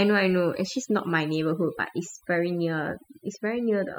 know I know actually it's not my neighbourhood but it's very near it's very near